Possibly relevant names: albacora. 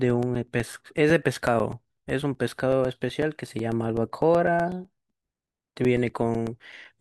de un eh, pes- es de pescado. Es un pescado especial que se llama albacora. Te viene con